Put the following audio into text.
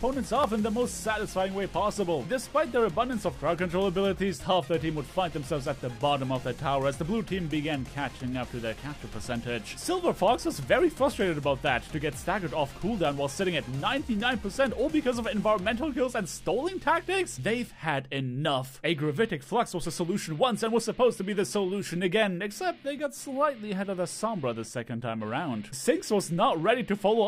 opponents off in the most satisfying way possible. Despite their abundance of crowd control abilities, half their team would find themselves at the bottom of the tower as the blue team began catching up to their capture percentage. Silver Fox was very frustrated about that, to get staggered off cooldown while sitting at 99% all because of environmental kills and stalling tactics? They've had enough. A gravitic flux was a solution once and was supposed to be the solution again, except they got slightly ahead of the Sombra the second time around. Sinks was not ready to follow